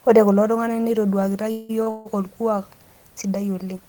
ore kulo tung'anak neitoduakita iyiook olkuak sidai oleng'